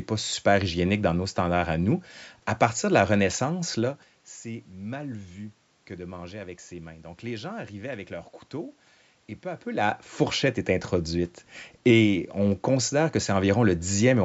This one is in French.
n'est pas super hygiénique dans nos standards à nous, à partir de la Renaissance, là, c'est mal vu que de manger avec ses mains. Donc, les gens arrivaient avec leur couteau et peu à peu, la fourchette est introduite. Et on considère que c'est environ le 10e et